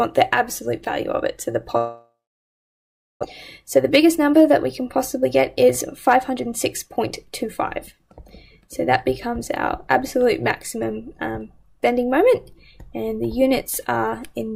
want the absolute value of it, so the positive So the biggest number that we can possibly get is 506.25. So that becomes our absolute maximum um, bending moment, and the units are in